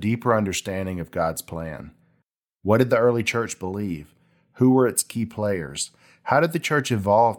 deeper understanding of God's plan. What did the early church believe? Who were its key players? How did the church evolve